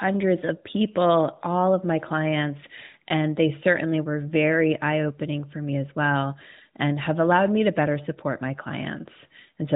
hundreds of people, all of my clients, and they certainly were very eye opening for me as well and have allowed me to better support my clients. And so